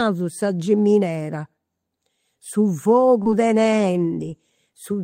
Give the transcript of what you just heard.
sa giminera, su fogu tenendi, su